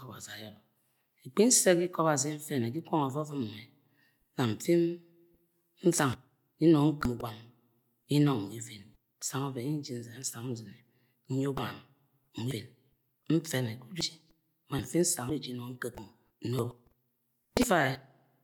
ọbuzi ayörọ egbẹ nse gu ikọ ọbazi ntenẹ ga ọvọvum mulẹ. nam mfi nsnng nung nkumo ugbang ye nung nwa even nsang ọvẹn ye̱ nji ñ song nẓine, nye ugbamg mway. nfẹnẹ ga ujuji. ubọni nfi nsang bejiji men g nkukumo n-no